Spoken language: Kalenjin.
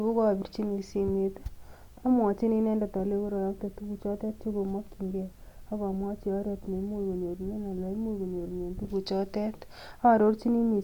ko abirchini simoit, amwochini inendet alenyii koroyoktee tuguchotet chekomokyingei ak amwochi oret neimuch konyoorunen tuguchotet. Aarorchini